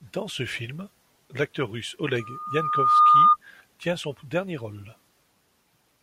Dans ce film, l'acteur russe Oleg Yankovski tient son dernier rôle.